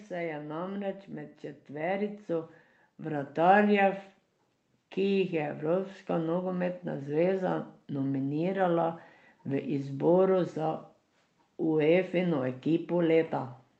se je namreč med četverico vratarjev, ki jih je Evropska nogometna zveza nominirala v izboru za Uefino ekipo leta.